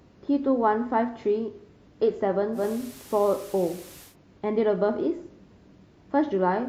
T two one five three eight seven four O and date of birth is first July